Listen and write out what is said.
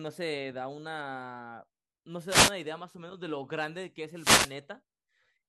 no se da una... no se da una idea más o menos de lo grande que es el planeta